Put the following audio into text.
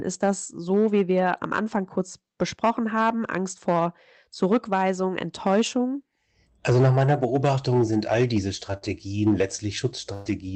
Ist das so, wie wir am Anfang kurz besprochen haben, Angst vor Zurückweisung, Enttäuschung? Also nach meiner Beobachtung sind all diese Strategien letztlich Schutzstrategien,